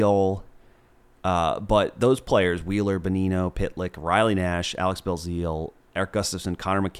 Uh, but those players, Wheeler, Bonino, Pitlick, Riley Nash, Alex Belzile, Eric Gustafsson, Connor Mackey,